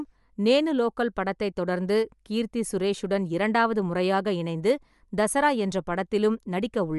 நேனு லோக்கல் படத்தைத் தொடர்ந்து கீர்த்தி சுரேஷுடன் இரண்டாவது முறையாக இணைந்து தசரா என்ற படத்திலும் நடிக்கவுள்ளார்.